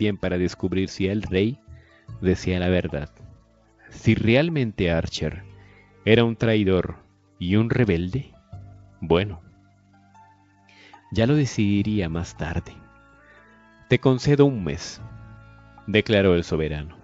para descubrir si el rey decía la verdad si realmente Archer era un traidor y un rebelde, bueno, ya lo decidiría más tarde. Te concedo un mes, declaró el soberano.